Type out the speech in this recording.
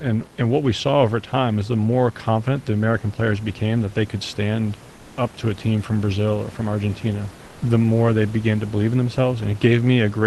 And, and what we saw over time is the more confident the American players became that they could stand up to a team from Brazil or from Argentina – the more they began to believe in themselves, and it gave me a